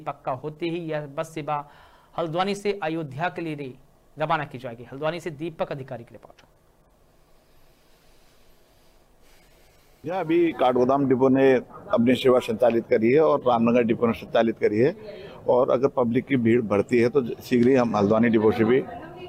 पक्का होते ही यह बस सेवा हल्द्वानी से अयोध्या के लिए रवाना की जाएगी हल्द्वानी से दीपक अधिकारी की रिपोर्ट यह अभी काठगोदाम डिपो ने अपनी सेवा संचालित करी है और रामनगर डिपो ने संचालित करी है और अगर पब्लिक की भीड़ बढ़ती है तो शीघ्र ही हम हल्द्वानी डिपो से भी